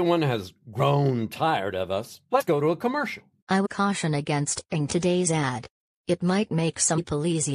everyone has grown tired of us, let's go to a commercial. I would caution against airing today's ad. It might make some people easy